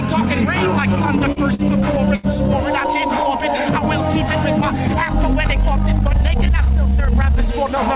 talking rain like thunder first before it's scoring. I did it. I will keep it with my half poetic this but naked I still serve rappers for no